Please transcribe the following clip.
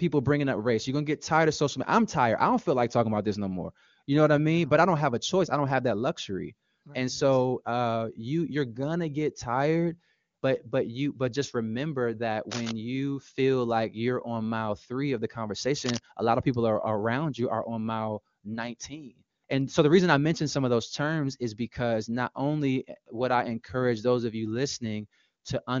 people bringing up race you're going to get tired of social media i'm tired i don't feel like talking about this no more you know what i mean but i don't have a choice i don't have that luxury right. and so uh, you you're gonna get tired but but you but just remember that when you feel like you're on mile three of the conversation a lot of people are around you are on mile 19 and so the reason i mention some of those terms is because not only eh, would i encourage those of you listening to